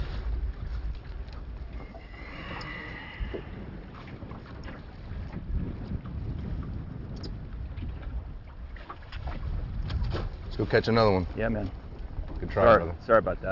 Go catch another one. Yeah, man. Good try, sorry, brother. Sorry about that.